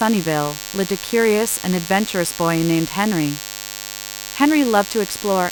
Sunnyville, lived a curious and adventurous boy named Henry. Henry loved to explore